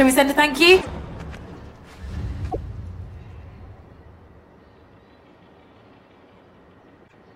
we send a thank you?